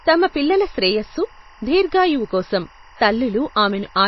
తమ పిల్లల శ్రేయస్సు, దీర్ఘాయువు కోసం తల్లులు ఆమెను